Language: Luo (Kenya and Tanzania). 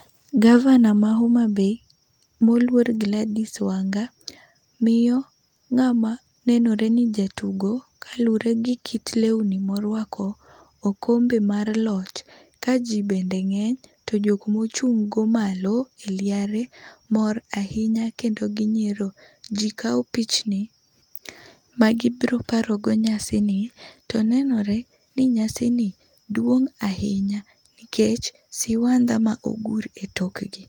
Gavana ma homabay mo oluor Glady's Wanga, miyo ng'ama nenore ni jatugo kaluore gi kit lewni ma orwako okombe mar loch ka ji bende ng'eny to jo ma ochung' go malo e liare mor ahinya kendo gi nyiero. Ji kawo pichni ma gi biro paro go nyasi ni. To nenore ni nyasani duong' ahinya nikech siwandha ma ogur e tok gi.